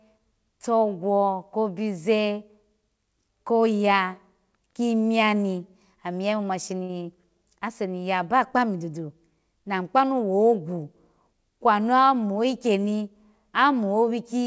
togwo kobize koya kimiya ni ami ya yimu ma ase yaba kpam dudu na mi kpanu owogwu kwanu amo ikeni amu owiki